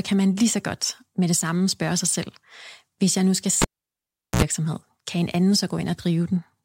kan man lige så godt med det samme spørge sig selv, hvis jeg nu skal sælge virksomhed, kan en anden så gå ind og drive den